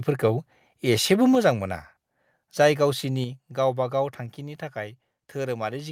एसेबो मोजां मोना, जाय गावसिनि गाव-बागाव थांखिनि थाखाय धोरोमारि